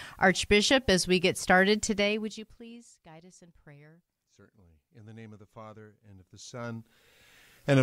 Archbishop, as we get started today, would you please guide us in prayer? Certainly. In the name of the Father, and of the Son, and of